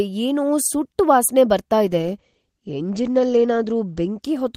ಏನೋ ಸುಟ್ಟ್ ವಾಸ್ನೆ ಬರ್ತಾ ಇದೆ. ಎಂಜಿನ್ನಲ್ಲೇನಾದ್ರೂ ಬೆಂಕಿ